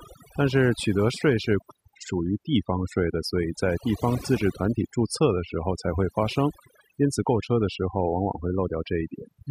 但是取得税是属于地方税的，所以在地方自治团体注册的时候才会发生。因此，购车的时候往往会漏掉这一点。